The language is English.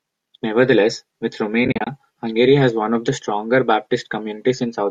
Nevertheless, with Romania, Hungary has one of the stronger Baptist communities in